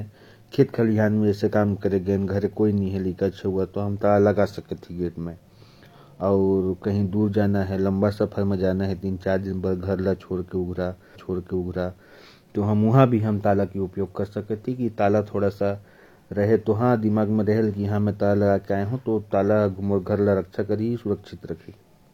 सुरक्षा करता है।